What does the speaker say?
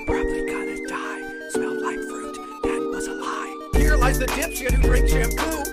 the dipshit who drank shampoo,